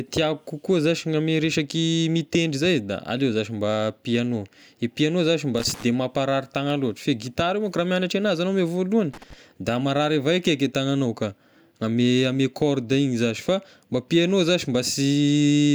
tiako kokoa zashy ny ame resaky mitendry izay da aleo zashy mba piano, e piano zashy mba sy de mamparary tagnà loatra fa e gitara io manko raha mianatra anazy agnao ame voalohany da marary avao eky e tagnanao io ka, amy- ame corde igny zashy, fa mba piano zashy mba sy